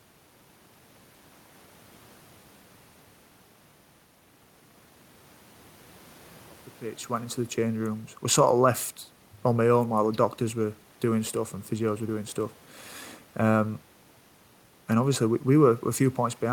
obviously, you know, you'll know how bad an injury that is. Um, and I sort of hobbled off the pitch, went into the change rooms, was sort of left on my own while the doctors were doing stuff and physios were doing stuff. Um, and obviously, we, we were a few points behind